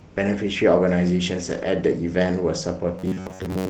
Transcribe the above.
beneficiary organisations at the event were supportive of the move